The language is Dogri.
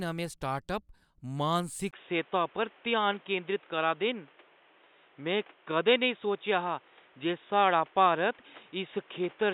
नमें स्टार्टअप मानसिक सेह्‌ता उप्पर ध्यान केंदरत करा दे न! में कदें नेईं सोचेआ हा जे साढ़ा भारत इस खेतर